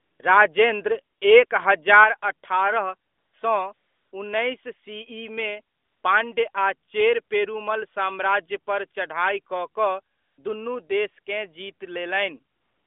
राजेन्द्र एक हजार अठारह सँ उन्नैस सीइमे पाण्ड्य आ चेर पेरुमल साम्राज्य पर चढ़ाइ कऽ कऽ दुनू देशकेँ जीत लेलनि।